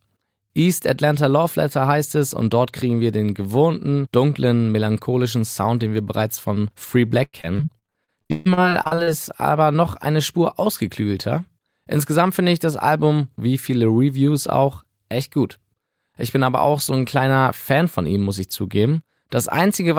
East Atlanta Love Letter heißt es und dort kriegen wir den gewohnten, dunklen, melancholischen Sound, den wir bereits von Free Black kennen. Diesmal alles aber noch eine Spur ausgeklügelter. Insgesamt finde ich das Album, wie viele Reviews auch, echt gut. Ich bin aber auch so ein kleiner Fan von ihm, muss ich zugeben. Das einzige,